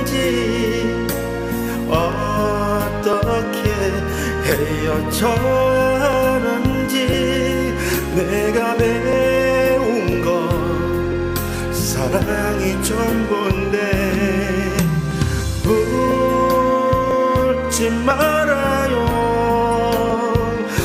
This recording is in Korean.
어떻게 헤어졌는지 내가 배운 건 사랑이 전부인데 울지 마